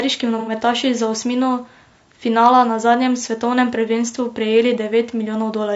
ameriški nogometaši za osmino finala na zadnjem svetovnem prvenstvu prejeli devet milijonov